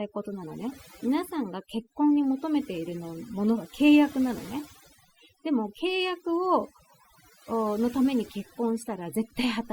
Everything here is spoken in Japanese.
いことなのね皆さんが結婚に求めているのものは契約なのねでも契約をのために結婚したら絶対破綻